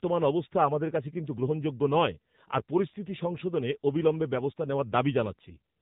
বর্তমান অবস্থা আমাদের কাছে কিন্তু গ্রহণযোগ্য নয় আর পরিস্থিতি সংশোধনে অবিলম্বে ব্যবস্থা নেওয়ার দাবি জানাচ্ছি।